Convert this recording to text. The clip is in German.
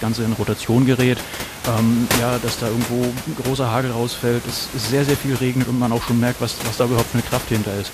Ganze in Rotation gerät, ähm, ja, dass da irgendwo großer Hagel rausfällt, es es sehr, sehr viel regnet und man auch schon merkt, was, was da überhaupt für eine Kraft hinter ist.